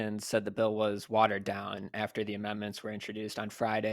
said the bill was watered down after the amendments were introduced on Friday,